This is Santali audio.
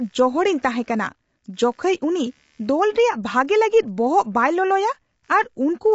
ᱡᱚᱦᱚᱲᱤᱧ ᱛᱟᱦᱮᱸ ᱠᱟᱱᱟ ᱡᱚᱠᱷᱮᱡ ᱩᱱᱤ ᱫᱚᱞ ᱨᱮᱭᱟᱜ ᱵᱷᱟᱜᱮ ᱞᱟᱹᱜᱤᱫ ᱵᱚᱦᱚᱜ ᱵᱟᱭ ᱞᱚᱞᱚᱭᱟ ᱟᱨ ᱩᱱᱠᱩᱣᱟᱜ